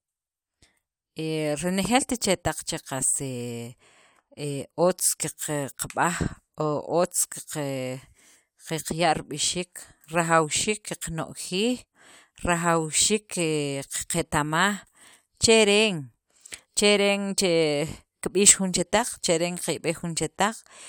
Renejeelt li chetaq che qas otz heheheheh qaqb'aj, otz qaqya' rib'ixiik, rajawxiik qaqno'jij, rajawxiik qaqeta'maj, ¿Cheren? ¿Cheren che kib'ix jun chetaq?, ¿Cheren qaqiyb'ej jun chetaq?,